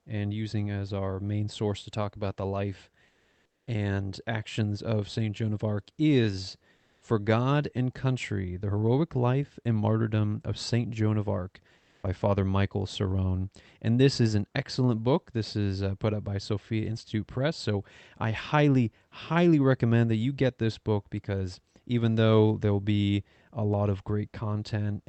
and using as our main source to talk about the life and actions of St. Joan of Arc is For God and Country The Heroic Life and Martyrdom of St. Joan of Arc by Father Michael Cerrone. And this is an excellent book. This is uh, put up by Sophia Institute Press. So I highly, highly recommend that you get this book because even though there will be a lot of great content